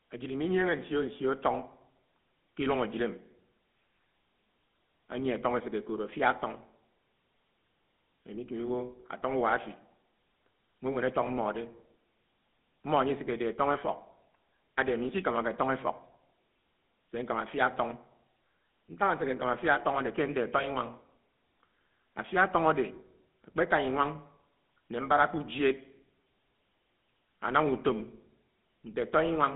ájid iményengé ñsio-ñsio afóng ke ilúng ajíd. ányié atóng éséké ekood afia atóng, omekeme iwó atóng úwá áfid, ànwénwén átóng mmode mmode aséké ádé afóng etók, ade ami nsikamake áfóng efọ́k nsé nkámá afia àfóng ñták aseke nkáma afia àfóng adé ké ndé atoinwáng